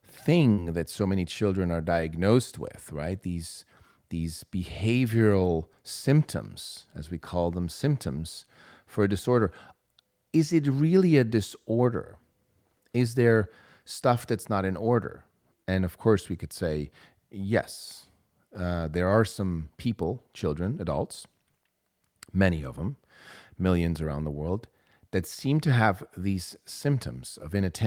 thing that so many children are diagnosed with, right? These these behavioral symptoms, as we call them symptoms for a disorder. Is it really a disorder? Is there stuff that's not in order? And of course, we could say, yes, uh, there are some people, children, adults, many of them, millions around the world, that seem to have these symptoms of